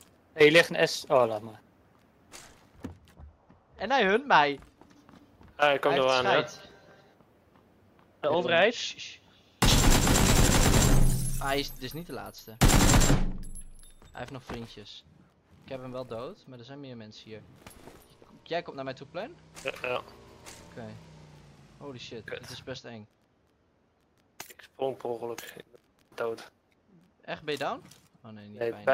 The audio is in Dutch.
Hey, hier ligt een S... Oh, laat maar. En hij hunt mij. hij komt er wel aan, hè? Aan de overheid. Hij is dus niet de laatste. Hij heeft nog vriendjes. Ik heb hem wel dood, maar er zijn meer mensen hier. Jij komt naar mij toe, plan? Ja. Oké. Holy shit, Het is best eng. Ik sprong per Dood. Echt, ben je down? Oh nee, niet nee, bijna.